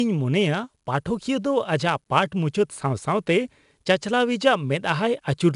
ᱢᱚᱱᱮᱭᱟ ᱯᱟᱴᱷᱚᱠᱤᱭᱟᱹ ᱫᱚ ᱟᱡᱟᱜ ᱯᱟᱴᱷ ᱢᱩᱪᱟᱹᱫ ᱥᱟᱶ ᱥᱟᱶᱛᱮ ᱪᱟᱪᱟᱞᱟᱣᱤᱡᱟᱜ ᱢᱮᱫᱦᱟᱭ ᱟᱹᱪᱩᱨ